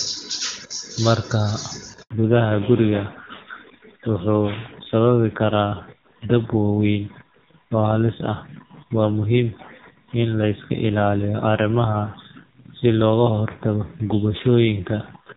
meelaha gudaha guriga ah, wuxuu sababi karaa dab waaweyn oo halis ah. Waa muhiim in la iska ilaaliyo arrimahan si looga hortago gubashooyinka